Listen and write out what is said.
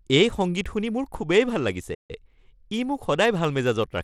এই সংগীত শুনি মোৰ খুবেই ভাল লাগিছে। ই মোক সদায় ভাল মেজাজত